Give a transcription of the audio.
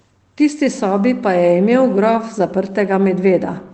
V tisti sobi pa je imel grof zaprtega medveda.